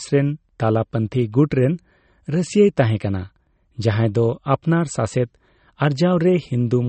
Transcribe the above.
ᱨᱮᱱ ᱛᱟᱞᱟᱯᱚᱱᱛᱷᱤ ᱜᱩᱴ ᱨᱮᱱ ᱨᱟᱹᱥᱭᱟᱹᱭ ᱛᱟᱦᱮᱸ ᱠᱟᱱᱟ, ᱡᱟᱦᱟᱭᱫᱚ ᱟᱯᱱᱟᱨ ᱥᱟᱥᱮᱛ ᱟᱨᱡᱟᱣᱨᱮ